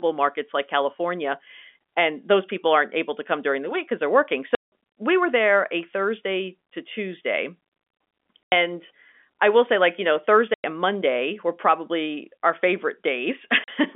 markets like California and those people aren't able to come during the week cuz they're working. So we were there a Thursday to Tuesday and I will say, like, you know, Thursday and Monday were probably our favorite days